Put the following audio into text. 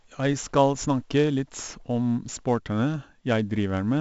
Jeg skal snakke litt om sportene jeg driver